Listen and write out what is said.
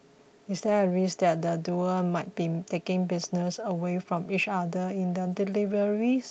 is there a risk that the duo might be taking business away from each other in the delivery